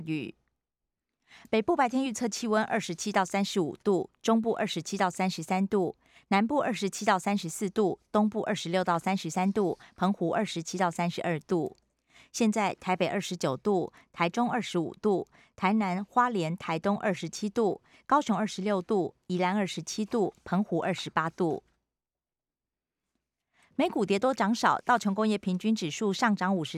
雨。北部白天预测气温二十七到三十五度，中部二十七到三十三度，南部二十七到三十四度，东部二十六到三十三度，澎湖二十七到三十二度。现在台北二十九度，台中二十五度，台南、花莲、台东二十七度，高雄二十六度，宜兰二十七度，澎湖二十八度。美股跌多涨少，道琼工业平均指数上涨五十